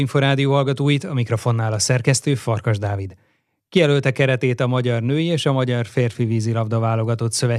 Inforádió hallgatóit, a mikrofonnál a szerkesztő Farkas Dávid. Kijelölte keretét a magyar női és a magyar férfi vízilabda válogatott